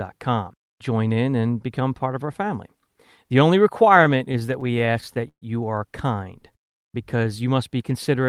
Join in and become part of our family. The only requirement is that we ask that you are kind because you must be considerate